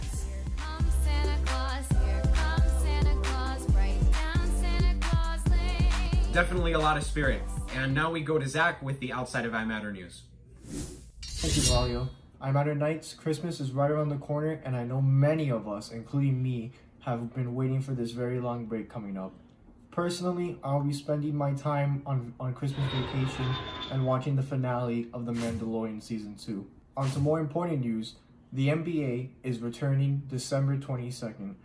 dance. Definitely a lot of spirit. And now we go to Zach with the Outside of iMatter news. Thank you, Braulio. I Matter Nights, Christmas is right around the corner, and I know many of us, including me, have been waiting for this very long break coming up. Personally, I'll be spending my time on, on Christmas vacation and watching the finale of The Mandalorian Season 2. On some more important news, the NBA is returning December 22nd.